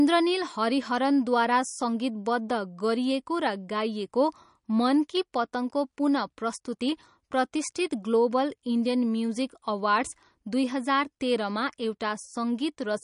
इन्द्रनील हरिहरनद्वारा सङ्गीतबद्ध गरिएको र गाइएको मन की पतङ्गको पुनःप्रस्तुति प्रतिष्ठित ग्लोबल इन्डियन म्युजिक अवार्ड्स, दुई हजार तेह्रमा एउटा सङ्गीत